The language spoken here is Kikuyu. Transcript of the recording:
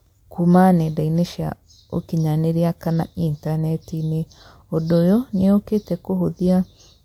kũma nenda-inĩ cia ũkinyanĩria kana intaneti-inĩ. Ũndũ ũyũ nĩũkĩte kũhũthia